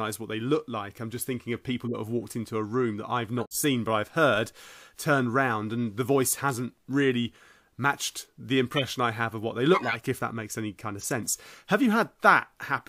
what they look like. I'm just thinking of people that have walked into a room that I've not seen but I've heard turn round and the voice hasn't really matched the impression I have of what they look like, if that makes any kind of sense. Have you had that happen